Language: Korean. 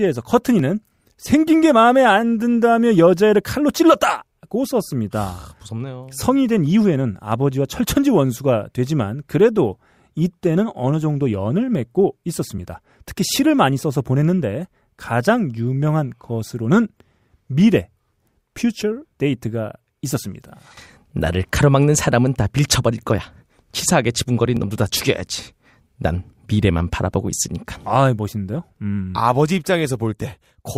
커튼이는 생긴 게 마음에 안 든다며 여자애를 칼로 찔렀다. 라고 썼습니다. 아, 무섭네요. 성이 된 이후에는 아버지와 철천지 원수가 되지만 그래도 이때는 어느 정도 연을 맺고 있었습니다. 특히 시를 많이 써서 보냈는데 가장 유명한 것으로는 미래 (future date)가 있었습니다. 나를 가로막는 사람은 다 밀쳐버릴 거야. 치사하게 지붕거린 놈도 다 죽여야지. 난 미래만 바라보고 있으니까. 아 멋있는데요? 음. 아버지 입장에서 볼 때